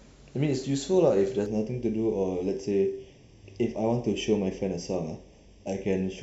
I mean it's useful lah if there's nothing to do or let's say if I want to show my friend a song ah I can show